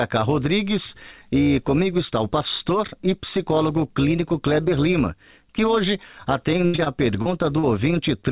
Cacá Rodrigues e comigo está o pastor e psicólogo clínico Kleber Lima, que hoje atende à pergunta do ouvinte